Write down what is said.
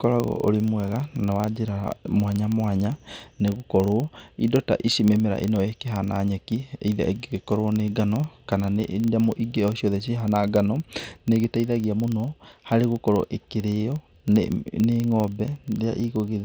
nĩũgĩkoragwo ũrĩ mwega na wa njĩra mwanya mwanya, nĩgũkorwo indo ta ici mĩmera ĩno ĩkĩhana nyeki either ĩngĩgĩkorwo nĩ ngano kana nĩ nyamũ ingĩ o ciothe cihana ngano. Nĩ ĩgĩteithagia mũno harĩ gũkorwo ĩkĩrĩo nĩ ng'ombe rĩrĩa